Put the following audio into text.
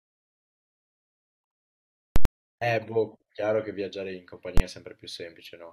Eh, boh, chiaro che viaggiare in compagnia è sempre più semplice, no?